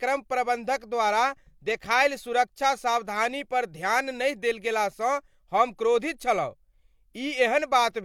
प्रबन्धक द्वारा देखायल सुरक्षा सावधानीपर ध्यान नहि देल गेलासँ हम क्रोधित छलहुँ। ई एहन बात